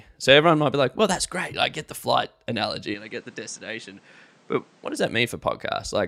so everyone might be like, well, that's great. I get the flight analogy and I get the destination. But what does that mean for podcasts? Like,